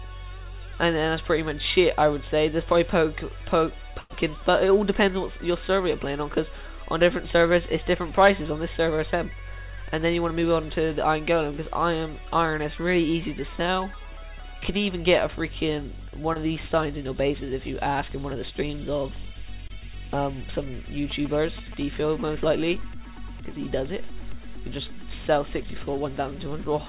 And then that's pretty much shit, I would say. There's probably poke, pumpkins, but it all depends on what your server you're playing on, because on different servers, it's different prices. On this server, it's and then you want to move on to the Iron Golem because Iron Iron is really easy to sell. You can even get a freaking one of these signs in your bases if you ask in one of the streams of um, some YouTubers, Defield most likely, because he does it. You just sell 64 1,200 or